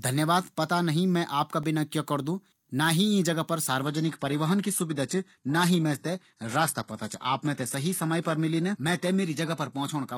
धन्यवाद पता नहीं मैं आपका बिना क्या करदु? ना ही यीं जगह पर सार्वजनिक परिवहन की सुविधा च, ना ही मी थें रास्ता पता च। आप मी थें सही समय पर मिलिन। मैं थें मेरी जगह पर पोछोण का